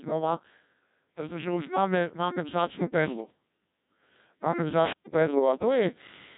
znova, pretože už máme, máme vzácnu perlu máme vzácnú perlu. A to je,